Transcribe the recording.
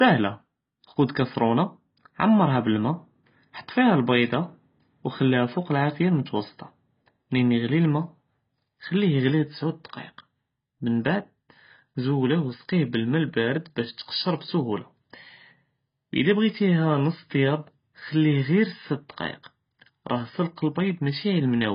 סאהְלה חוד כּסרונה עמַרהא בלמא, חט פיהא לבּידָה, נְכלִיהא פוק אלעאפיה מותוואסְטה, מתא יגְלי אלמא, כלִיה יגְלי תסוָוא דקָאיק, מנבּעד זולוה וסקיה בלמא לבּארד בּאש תכּסרת בסהולה, ואדָא בגִיתהא נוס טיאב, כלִיהום ע׳יר סת דקָאיק, ראה סבּק ללבּיד משי עלם